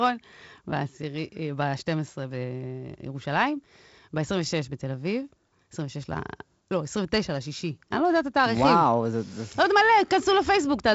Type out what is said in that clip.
בעשירי, אה, ב-12 בירושלים, ב-26 בתל אביב, 26 ל... לא, 29 לשישי. אני לא יודעת את התאריכים. וואו, זה... זה... עוד מלא, כנסו לפייסבוק,